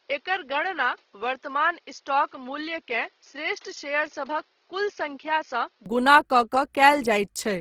एकर गणना वर्तमान स्टॉक मूल्यकेँ श्रेष्ठ शेयरसभक कुल सङ्ख्यासँ गुणा कऽ कऽ कयल जाइत छै।